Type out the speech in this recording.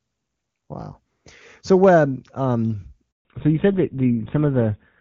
Wow. So um, um so you said that the some of the